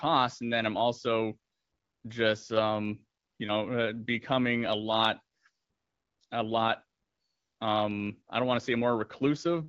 costs, and then I'm also just um, you know uh, becoming a lot a lot um i don't want to say more reclusive